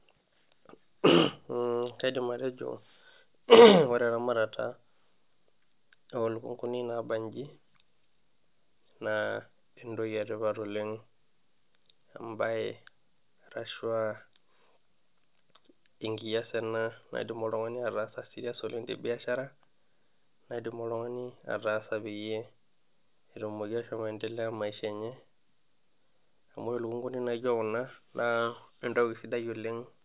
Kaidim atejo ore eramatata oolukunkuni naabanji naa entoki etipat oleng ,enkias ena naidim oltungani ataasa serious tebiashara, naidim oltungani ataasa peyie etumoki ashomo aendelea maisha enye ,amu ore entoki sidai naijo ena naa entoki sidai oleng